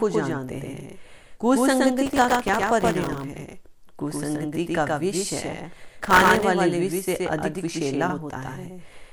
को जानते हैं कुसंगति का क्या परिणाम है कुसंगति का विष है खाने वाले विष से अधिक विषेला होता है